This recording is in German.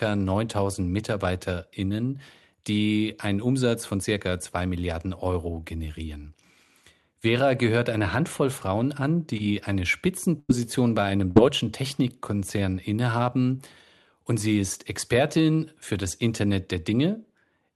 9000 MitarbeiterInnen, die einen Umsatz von circa 2 Milliarden Euro generieren. Vera gehört einer Handvoll Frauen an, die eine Spitzenposition bei einem deutschen Technikkonzern innehaben und sie ist Expertin für das Internet der Dinge,